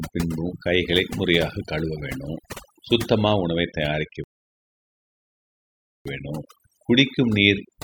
பின்பும் கைகளை முறையாக கழுவ வேணும் சுத்தமாக உணவை தயாரிக்க வேணும் குடிக்கும் நீர்